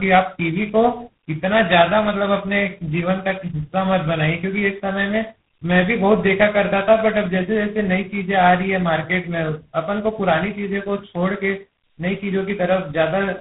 कि आप टीवी को इतना ज्यादा मतलब अपने जीवन का हिस्सा मत बनाइए क्योंकि एक समय में मैं भी बहुत देखा करता था बट अब जैसे जैसे नई चीजें आ रही है मार्केट में अपन को पुरानी चीजें को छोड़ के नई चीजों की तरफ ज्यादा